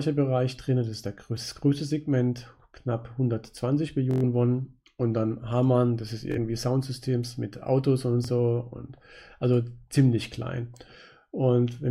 Speicherbereich drin, das ist der größte, das größte Segment, knapp 120 Millionen Won. Und dann Hamann, das ist irgendwie Soundsystems mit Autos und so. Und also ziemlich klein. Und wenn